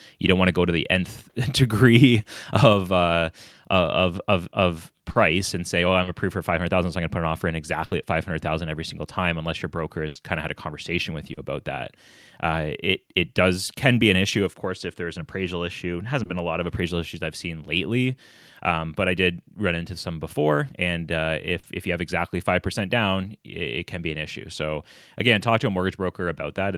You don't want to go to the nth degree of uh, uh, of of of price and say, "Oh, I'm approved for 500,000, so I'm going to put an offer in exactly at 500,000 every single time," unless your broker has kind of had a conversation with you about that. Uh, it it does can be an issue, of course, if there's an appraisal issue. It hasn't been a lot of appraisal issues I've seen lately, um, but I did run into some before. And uh, if if you have exactly five percent down, it, it, can be an issue. So again, talk to a mortgage broker about that, and